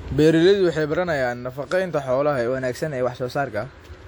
Beeraleydu waxay baranayaan nafaqeynta xoolaha ee wanaagsan ee wax soo saarka.